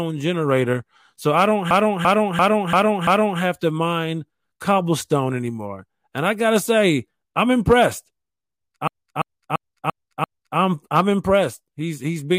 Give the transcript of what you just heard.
generator, so I don't have to mine cobblestone anymore. And I gotta say, I'm impressed. I'm I'm impressed. He's he's being